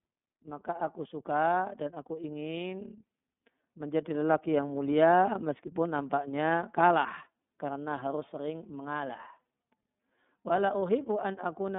Maka aku suka dan aku ingin menjadi lelaki yang mulia meskipun nampaknya kalah karena harus sering mengalah. Wala uhibu an akuna